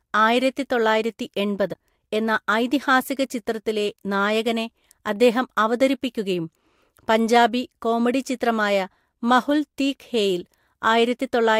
(ആയിരത്തിതൊള്ളായിരത്തിഎണ്‍പത്) എന്ന ഐതിഹാസിക ചിത്രത്തിലെ നായകനെ അദ്ദേഹം അവതരിപ്പിക്കുകയും പഞ്ചാബി കോമഡി ചിത്രമായ മഹുൽ തീക് ഹേയിൽ (ആയിരത്തിതൊള്ളായിരത്തി